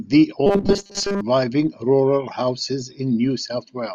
the oldest surviving rural houses in New South